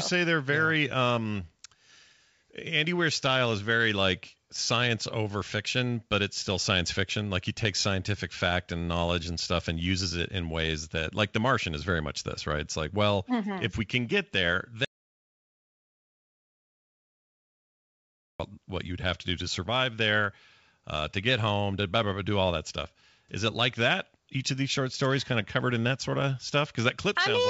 say they're very? Yeah. um Andy Weir's style is very like science over fiction, but it's still science fiction. Like he takes scientific fact and knowledge and stuff and uses it in ways that, like The Martian, is very much this, right? It's like, well, mm-hmm. if we can get there, then what what you'd have to do to survive there, uh, to get home, to blah, blah, blah, do all that stuff. Is it like that? Each of these short stories kind of covered in that sort of stuff because that clip sounds I mean,